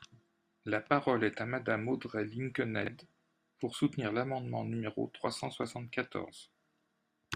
La parole est à Madame Audrey Linkenheld, pour soutenir l’amendement numéro trois cent soixante-quatorze.